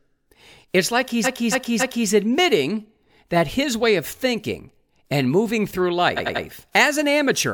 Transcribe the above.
It's like he's admitting that his way of thinking and moving through life as an amateur